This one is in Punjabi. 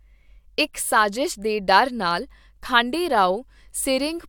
ਇੱਕ ਸਾਜ਼ਿਸ਼ ਦੇ ਡਰ ਨਾਲ, ਖਾਂਡੇ ਰਾਓ ਸੇਰਿੰਗਪਟਮ